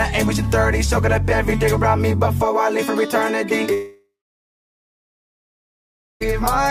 I ain't reaching 30, so could up everything around me before I leave for eternity. give my